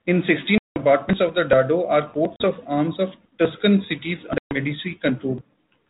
In sixteen compartments of the dado are coats-of-arms of Tuscan cities under Medici control.